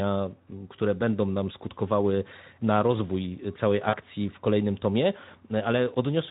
mm, które będą nam skutkowały na rozwój całej akcji w kolejnym tomie, e, ale odniosłem